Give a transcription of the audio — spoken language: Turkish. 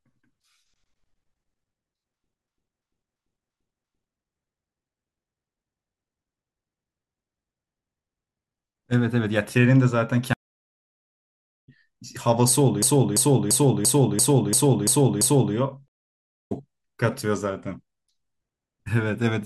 Evet evet ya trenin de zaten havası oluyor. çok Katıyor zaten. evet evet